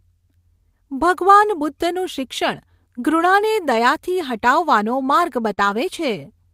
ભગવાન બુદ્ધનું શિક્ષણ ઘૃણાને દયાથી હટાવવાનો માર્ગ બતાવે છે.